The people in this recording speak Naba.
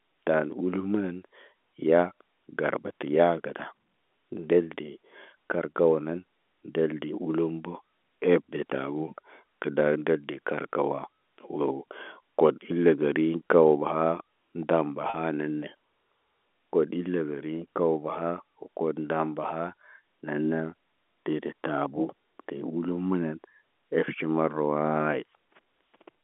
Taan ulumunan, ya garbat ya gaga. Ndəl de, kargaw nan, ndel de ulumbu. Eeb de tabu, kə daa ndet de karkawa. Wo, got ile gari, kaw baha, ndam baha naan ne. Kod ile bariɲ kaw baha, wo kod ndam baha neene, Te de taabo, te ulumunen, erji marawaayit.